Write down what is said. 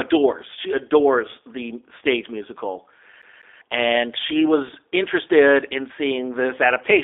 adores she adores the stage musical and she was interested in seeing this adaptation